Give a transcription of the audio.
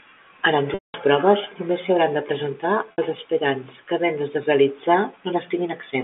En ambdues proves només s'hi hauran de presentar els aspirants que havent-les de realitzar no n'estiguin